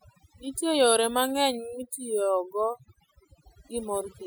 Nitie yore mang'eny mitiyogo gi mor